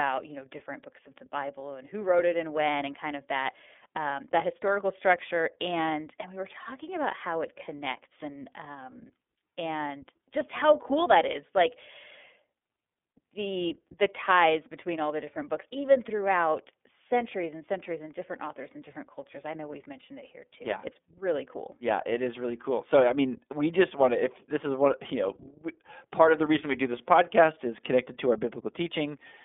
about, you know, different books of the Bible and who wrote it and when and kind of that um, that historical structure and and we were talking about how it connects and um, and just how cool that is. Like the the ties between all the different books, even throughout centuries and centuries and different authors and different cultures. I know we've mentioned it here too. Yeah, it's really cool. Yeah, it is really cool. So I mean, we just want to. If this is what you know, we, part of the reason we do this podcast is connected to our biblical teaching,